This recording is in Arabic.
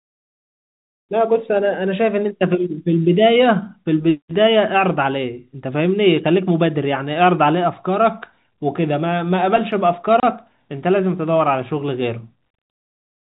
لا بص انا انا شايف ان انت في في البدايه في البدايه اعرض عليه انت فاهمني خليك مبادر يعني اعرض عليه افكارك وكده ما ما قبلش بافكارك انت لازم تدور على شغل غيره